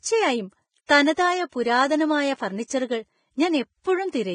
തീർച്ചയായും! തനതായ പുരാതനമായ ഫർണിച്ചറുകൾ ഞാൻ എപ്പോഴും തിരയും.